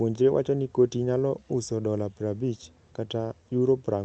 Jopuonjre wacho ni koti nyalo uso dola prabich kata euro